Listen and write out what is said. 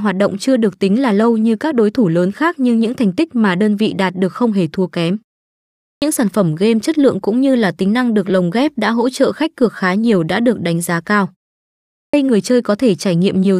hoạt động chưa được tính là lâu như các đối thủ lớn khác nhưng những thành tích mà đơn vị đạt được không hề thua kém. những sản phẩm game chất lượng cũng như là tính năng được lồng ghép đã hỗ trợ khách cược khá nhiều đã được đánh giá cao. đây người chơi có thể trải nghiệm nhiều